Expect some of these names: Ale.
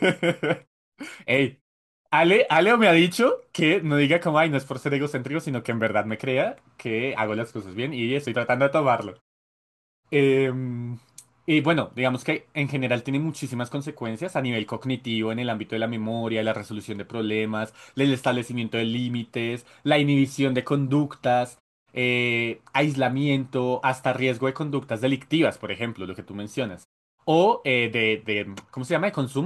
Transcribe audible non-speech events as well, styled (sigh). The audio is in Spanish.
(laughs) Ey, Ale, Aleo me ha dicho que no diga como, ay, no es por ser egocéntrico, sino que en verdad me crea que hago las cosas bien y estoy tratando de tomarlo. Em, y bueno, digamos que en general tiene muchísimas consecuencias a nivel cognitivo, en el ámbito de la memoria, la resolución de problemas, el establecimiento de límites, la inhibición de conductas, eh, aislamiento, hasta riesgo de conductas delictivas, por ejemplo, lo que tú mencionas. O eh, de, de, ¿cómo se llama? De consumo,